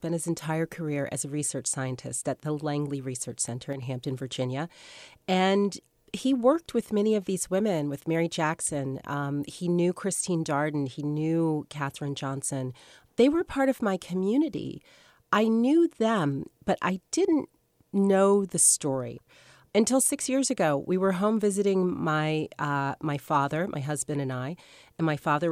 spent his entire career as a research scientist at the Langley Research Center in Hampton, Virginia. And he worked with many of these women, with Mary Jackson. Um, he knew Christine Darden. He knew Katherine Johnson. They were part of my community. I knew them, but I didn't know the story. Until six years ago, we were home visiting my uh, my father, my husband, and I, and my father